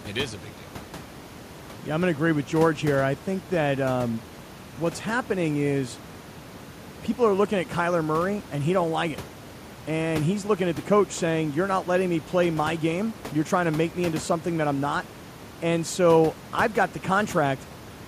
it is a big deal. Yeah, I'm going to agree with George here. I think that um, what's happening is people are looking at Kyler Murray and he don't like it. And he's looking at the coach saying, "You're not letting me play my game. You're trying to make me into something that I'm not." And so I've got the contract,